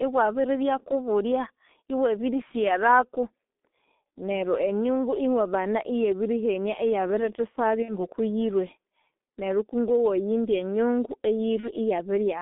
ibwabiribyaku bulya, ibwabirisighalhaku neryo enyungu iwabana iyabirihenia, iyabirithasyaba ngokuyilhwe. Neryo kungaghoya indya enyungu eyilhwe iyabiryaka.